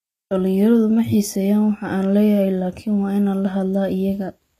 Dhalinyaradu ma xiiseeyaan waxa aan leeyahay laakiin waa inaan la hadlaa iyaga.